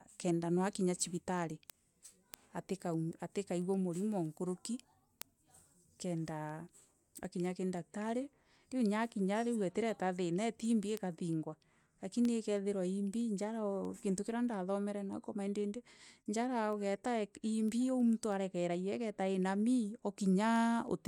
kenda no akinya abitari arikaigûe mûrimo nkûrûki kenda akinya ki ndaktari, riû inya akinya hû itireta thina iimbi ikathingwa lakini ikethira imbi njara, kintû kira ndathomere naû kwa maindindi njara igeera imbi oû mûntû orekeragia igeta inami kinya